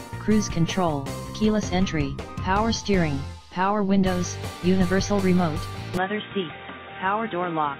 cruise control, keyless entry, power steering, power windows, universal remote, leather seats, power door locks,